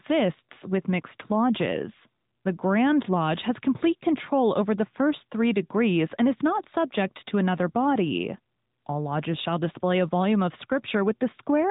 exists with mixed lodges. The Grand Lodge has complete control over the first three degrees and is not subject to another body. All lodges shall display a volume of scripture with the square